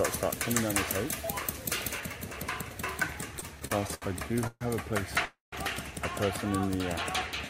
start coming down the tape. Plus I do have a place, a person in the uh,